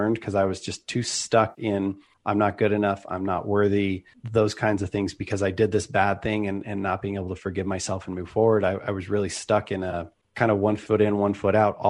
because i was just too stuck in i'm not good enough i'm not worthy those kinds of things because i did this bad thing and, and not being able to forgive myself and move forward I, I was really stuck in a kind of one foot in one foot out all